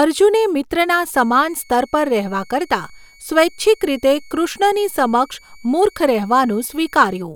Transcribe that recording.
અર્જુને મિત્રના સમાન સ્તર પર રહેવા કરતાં સ્વૈછિક રીતે કૃષ્ણની સમક્ષ મૂર્ખ રહેવાનુ સ્વીકાર્યું.